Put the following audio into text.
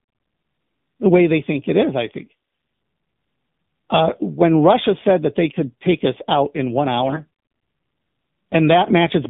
the way they think it is, I think. Uh, when Russia said that they could take us out in one hour, and that matches